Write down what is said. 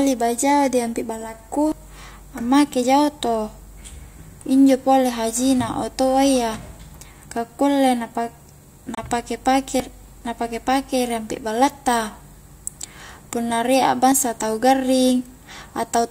bajao di ampi balla ku ammake ja oto injo pole haji na otoa iya ka kulle na pa-na pake-pake, na pake-pake ri ampi balla ta punna riek bangsa tau garring, atau